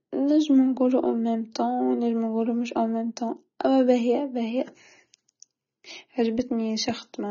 ننجمو نقولو في نفس الوقت و نجمو نقولو مش في نفس الوقت، أما باهيا باهيا، عجبتني شخط معناها.